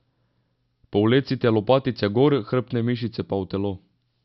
Povlecite lopatice gor, hrbtne mišice pa v telo.